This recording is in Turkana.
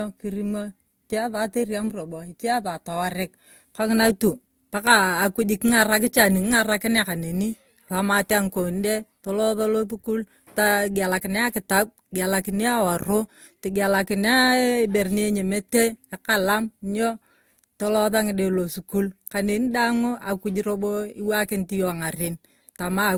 kirimio echiesa toriem robo echiesa towarik kong’ina tu paka akuj king’arak cha aniking’arakinia kaneni, kisomata ng’ikon de toloso losukul, togielakini akitop, togielakinia eworu, togielakinia ibere nienyemete, ekalam, ny’o tolosa ng’ide losukul kaneni daaang’u akuj robo iwakinit yong ng’aren tama